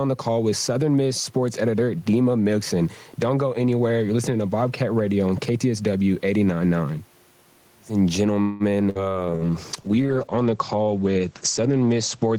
on the call with Southern Miss sports editor Dima Mixon. Don't go anywhere. You're listening to Bobcat Radio on KTSW 899. Ladies and gentlemen, um, we are on the call with Southern Miss sports